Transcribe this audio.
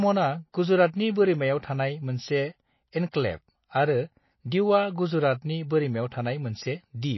दमनआ गुजरातनि बोरिमायाव थानाय मोनसे एन्क्लेव आरो दीउआ गुजरातनि बोरिमायाव थानाय मोनसे दिप।